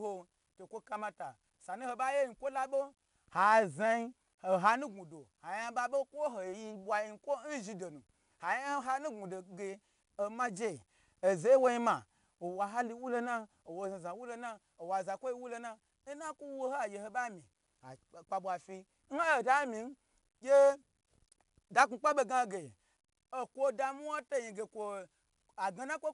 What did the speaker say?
gaho to kwa kamata sanu ho ba ye yinkwo labo azna yin anugudo ayan babo kwo boyi bwa yin kwo nzhi do na ayin ha nug mudo ge omaje azaye wato woyin ma owa hali walo na owo zna zna wulona owo zakwoyi wulona inaku wu ho hagye ho ba mi kakpa bwa fi nhagye ho ta min gye daknukpa be gna ge okwo jamu to yi ga agna kwo